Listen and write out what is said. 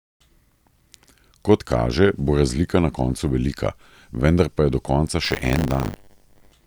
Kot kaže, bo razlika na koncu velika, vendar pa je do konca še en dan ...